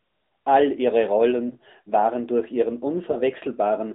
All ihre Rollen waren durch ihren unverwechselbaren